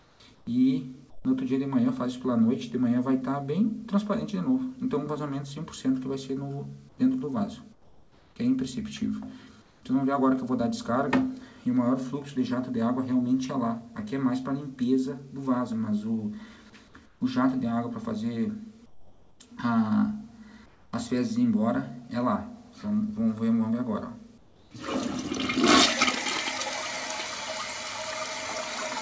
e no outro dia de manhã, faz isso pela noite, de manhã vai estar tá bem transparente de novo. Então, um vazamento 100% que vai ser no, dentro do vaso, que é imperceptível. Vocês vão ver agora que eu vou dar descarga e o maior fluxo de jato de água realmente é lá. Aqui é mais para limpeza do vaso, mas o, o jato de água para fazer a, as fezes ir embora é lá. Então, vamos ver, vamos ver agora.